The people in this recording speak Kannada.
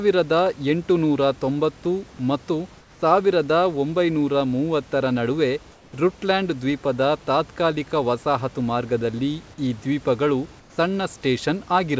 ಸಾವಿರದ ಎಂಟುನೂರ ತೊಂಬತ್ತು ಮತ್ತು ಸಾವಿರದ ಒಂಬೈನೂರ ಮೂವತ್ತರ ನಡುವೆ ರುಟ್ಲ್ಯಾಂಡ್ ದ್ವೀಪದ ತಾತ್ಕಾಲಿಕ ವಸಾಹತು ಮಾರ್ಗದಲ್ಲಿ ಈ ದ್ವೀಪಗಳು ಸಣ್ಣ ಸ್ಟೇಷನ್